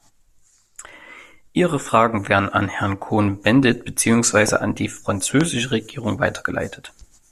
Ihre Fragen werden an Herrn Cohn-Bendit beziehungsweise an die französische Regierung weitergeleitet.